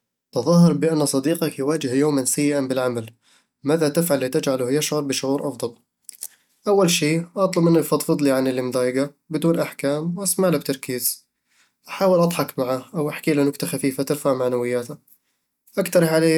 تظاهر بأن صديقك يواجه يومًا سيئًا بالعمل. ماذا تفعل لتجعله يشعر بشعور أفضل؟ أول شي، أطلب منه يفضفض لي عن اللي مضايقه بدون أحكام وأسمع له بتركيز أحاول أضحك معه أو أحكيله نكتة خفيفة ترفع معنوياته أقترح عليه